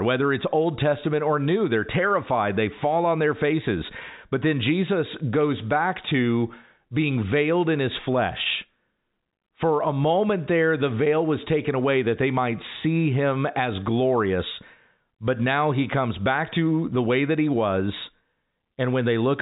whether it's Old Testament or New. They're terrified, they fall on their faces. But then Jesus goes back to being veiled in his flesh. For a moment there, the veil was taken away that they might see him as glorious but now he comes back to the way that he was. And when they look